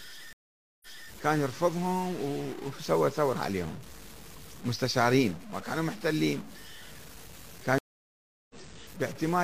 كان يرفضهم وسوى ثورة عليهم مستشارين ما كانوا محتلين كان باعتماد